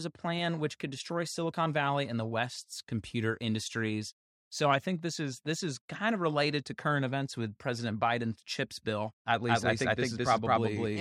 a plan which could destroy Silicon Valley and the West's computer industries. So I think this is this is kind of related to current events with President Biden's chips bill. At least I think this is probably